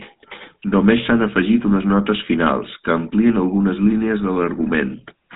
Només s'han afegit unes notes finals, que amplien algunes línies de l'argument.